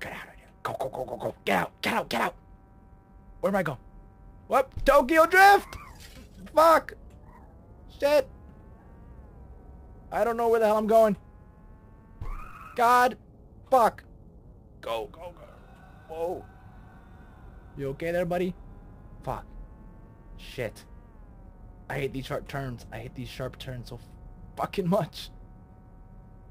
Get out of here. Go, go, go, go, go. Get out, get out, get out. Where am I going? What? Tokyo Drift! Fuck! Shit! I don't know where the hell I'm going. God fuck? Go, go, go. Whoa. You okay there, buddy? Fuck. Shit. I hate these sharp turns. I hate these sharp turns so fucking much.